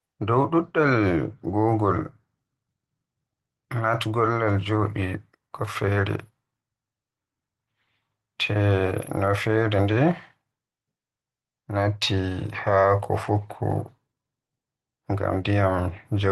Dow ɗuɗɗal gògol, naat gollal jooɗi ko feere, tee no feere nde nàttii ha ko puccu ngam ndiyam jawdi